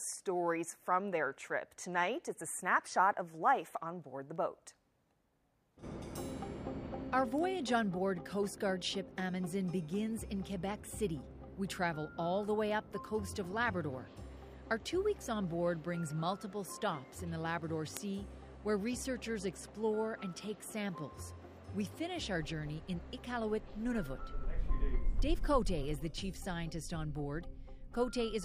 stories from their trip. Tonight, it's a snapshot of life on board the boat. Our voyage on board Coast Guard ship Amundsen begins in Quebec City. We travel all the way up the coast of Labrador. Our two weeks on board brings multiple stops in the Labrador Sea, where researchers explore and take samples. We finish our journey in Iqaluit, Nunavut. Dave Cote is the chief scientist on board. Cote is